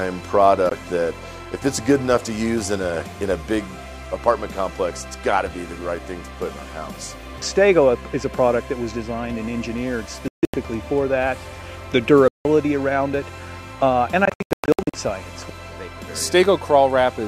product that if it's good enough to use in a, in a big apartment complex, it's got to be the right thing to put in our house. Stego is a product that was designed and engineered specifically for that, the durability around it, uh, and I think the building science. Stego Crawl Wrap